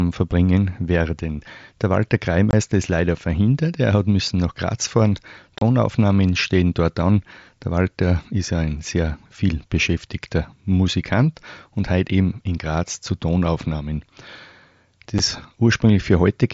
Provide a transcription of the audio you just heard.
verbringen werden. Der Walter Kreimeister ist leider verhindert, er hat müssen nach Graz fahren, Tonaufnahmen stehen dort an. Der Walter ist ein sehr viel beschäftigter Musikant und heute eben in Graz zu Tonaufnahmen. Das ursprünglich für heute